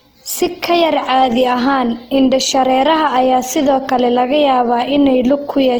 Si ka yar caadi ahaan, indhashareeraha ayaa sidoo kale laga yaabaa inay lug ku